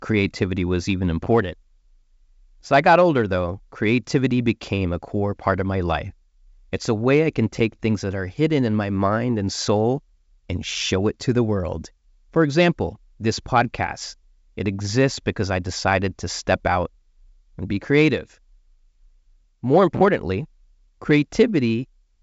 creativity was even important. So I got older, though, creativity became a core part of my life. It's a way I can take things that are hidden in my mind and soul and show it to the world. For example, this podcast. It exists because I decided to step out and be creative. More importantly, creativity